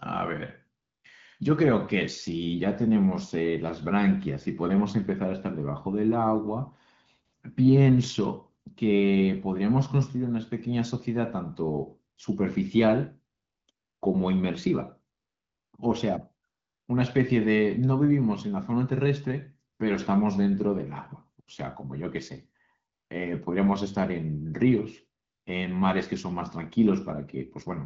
a ver. Yo creo que si ya tenemos eh, las branquias y podemos empezar a estar debajo del agua, pienso que podríamos construir una pequeña sociedad tanto superficial como inmersiva. O sea, una especie de no vivimos en la zona terrestre, pero estamos dentro del agua. O sea, como yo que sé, eh, podríamos estar en ríos, en mares que son más tranquilos para que, pues bueno,